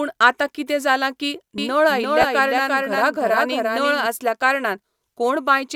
पूण आतां कितें जालां की, नळ आयिल्ल्या कारणान घरा घरांनी नळ आसल्या कारणान कोण बांयचेर